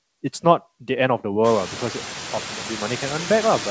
it's not the end of the world what because ultimately money can earn back lah but